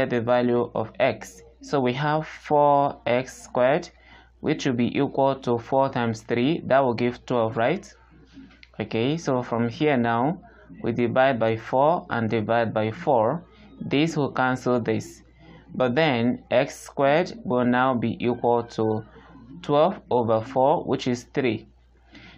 the value of x so we have 4x squared, which will be equal to 4 times 3. That will give 12, right? Okay, so from here now, we divide by 4 and divide by 4. This will cancel this. But then x squared will now be equal to 12 over 4, which is 3.